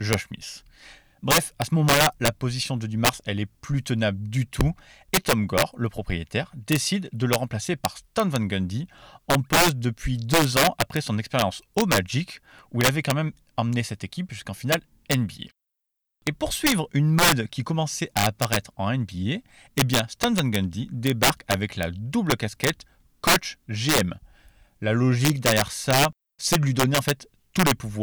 Josh Smith. Bref, à ce moment-là, la position de Dumas elle est plus tenable du tout, et Tom Gore, le propriétaire, décide de le remplacer par Stan Van Gundy, en poste depuis deux ans après son expérience au Magic, où il avait quand même emmené cette équipe jusqu'en finale NBA. Et pour suivre une mode qui commençait à apparaître en NBA, eh bien Stan Van Gundy débarque avec la double casquette coach GM. La logique derrière ça, c'est de lui donner en fait tous les pouvoirs